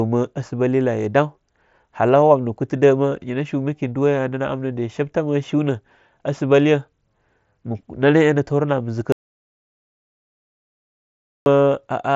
ma a sibelyah laye dau, halau wamna kuta damah yina shubike eing nduwa eing nane amna dei shibtah ma shuna a sibalyah ma nane eing naturana ma zikah ma